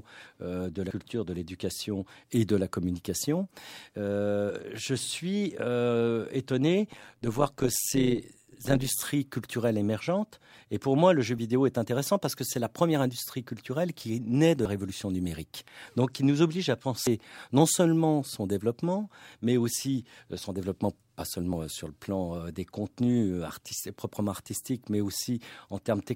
euh, de la culture, de l'éducation et de la communication. je suis étonné de voir que ces industries culturelles émergentes. Et pour moi, le jeu vidéo est intéressant parce que c'est la première industrie culturelle qui naît de révolution numérique. Donc, qui nous oblige à penser non seulement son développement, mais aussi euh, son développement pas seulement euh, sur le plan euh, des contenus euh, artistes, proprement artistiques, mais aussi en termes